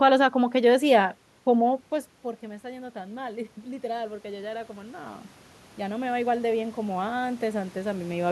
cual, o sea, como que yo decía, ¿cómo, pues, por qué me está yendo tan mal? Literal, porque yo ya era como, no, ya no me va igual de bien como antes, antes a mí me iba